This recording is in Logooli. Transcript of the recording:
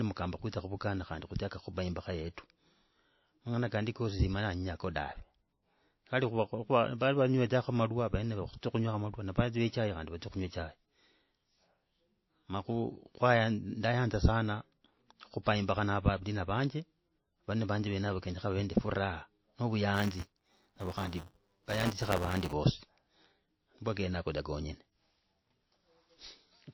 mugambe ne kuvukana kandi khuchaka guba imbaga yetu. Mangana kandi gosi mana nenyako dawe. Vli vangwetsako malwa vene vatsie vangw malwakandi ve chai vatsie kungwaa chai. Ndayanza sana guba imbaga na valina vanje, valina venavo kenyakana vave nende furaha no obuyanzi. Kandi vayanzisyeko kandi avandi vosi, mba kenago dza kanyene.